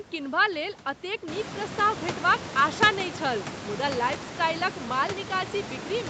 किनबा लेल एतेक नीक प्रस्ताव भेटबाक आशा नहि छल मुदा लाइफस्टाइलक माल निकासी बिक्रीमे